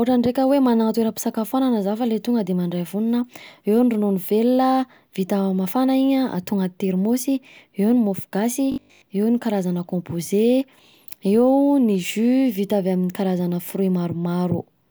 ohatra ndreka hoe manana toeram-pisakafoanan za fa le tonga de mandray vonona: eo ny ronono velona, vita mafana iny an, atao anaty termosy eo ny mofo gasy, eo ny karazana kômpôze, eo ny jus vita avy aminà karazana fruit maromaro.